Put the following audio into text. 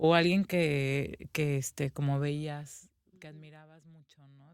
o alguien que, este, como veías, que admirabas mucho, ¿no?